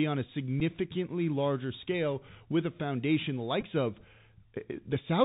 on a significantly larger scale with a foundation the likes of eh, eh, the South